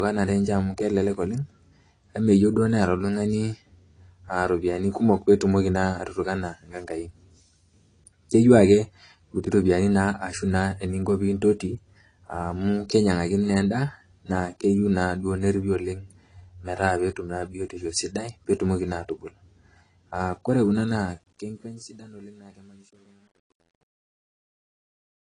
erowanare enche amu kelelek oleng emeyieu niyata oltunagani ropiyiani kumok pee itumoki etutukana inkankai. keyeiu ake nkuti ropiyiani ashu eninko naa pee intoti amu keinyangakini naa enda neyeiuni na neripi oleng pee etum naa biotisho sidai pee itumoki naa atubul. ore Kuna naa kweny sidan naa kemenyisho iltungak tesidano aaku naa meeta